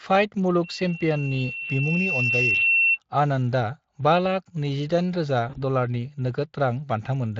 फाइड मुलुग चैंपियननि बिमुंनि अनगायै, आनंदआ 528,000 डलारनि नोगोद रां बान्था मोनदों।